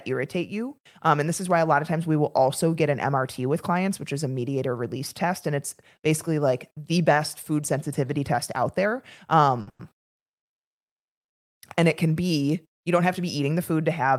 irritate you. Um, and this is why a lot of times we will also get an MRT with clients, which is a mediator release test. And it's basically like the best food sensitivity test out there. Um, and it can be you don't have to be eating the food to have